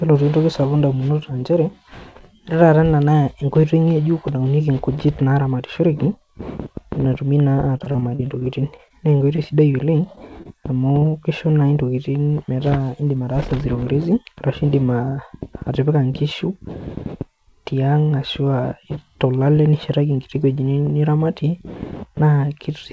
Kelotu etoki sapuk indamunot ah nchere . Ore taata ena naa enkoitoi ngejuk naitainyueki ikujit naramatishoreki netumii naa ataramat intokitin. Nee enkoitoi sidai oleng amu, kisho naaji intokitin metaa indim ataasa zero grazing ashu, indim atipika inkishu tiang ashu, olale nishetaki enkiti wueji niramatie naa